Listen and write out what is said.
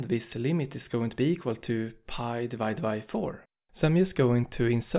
this limit is going to be equal to pi divided by 4. So I'm just going to insert